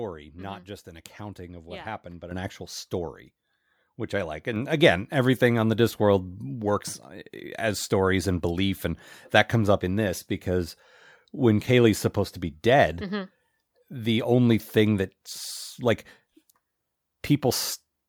not mm-hmm. just an accounting of what yeah. happened, but an actual story, which I like. And again, everything on the Discworld works eh, as stories and belief, and that comes up in this because when Keli's supposed to be dead, mm-hmm. the only thing that's like people. St-